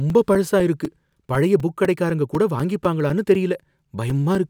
ரொம்ப பழசா இருக்கு. பழைய புக் கடைக்காரங்க கூட வாங்கிப்பாங்களான்னு தெரியல! பயமா இருக்கு.